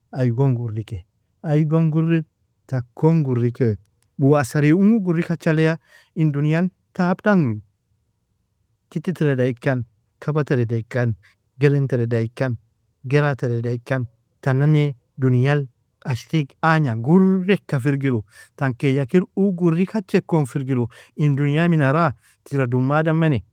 aigon gurikai aigon gurir takon gurikalu, uu asri ung gurikachalia in dunyal tabdanglu, kitti treda ikan kaba treda ikan gelem terda ikan gera terda ikan tanane dunyal ashrig agna gurreka firgiru, tan keia kir uog gurikachikon firgiru, in dunyi minara tira dumada meni.